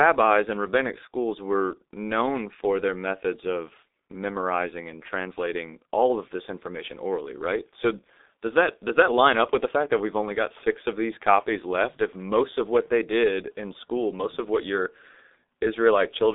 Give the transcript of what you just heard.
rabbis and rabbinic schools were known for their methods of memorizing and translating all of this information orally, right? So does that does that line up with the fact that we've only got 6 of these copies left if most of what they did in school, most of what your Israelite children